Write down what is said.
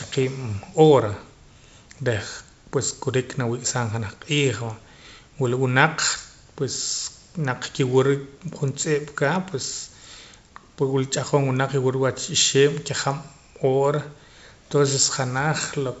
waqxaqiib' hora reh pues kurik nawik'saam janaj q'iij va wula winaq pues naq ki'wura juntz'ip ka pues wila ch'ahqon wunaq ki'wura wach ixib' kajab' hora tonses janaj lo